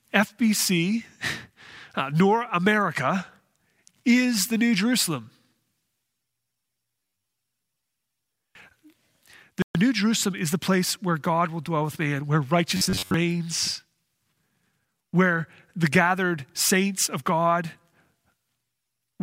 FBC uh, nor America is the New Jerusalem. The New Jerusalem is the place where God will dwell with man, where righteousness reigns, where the gathered saints of God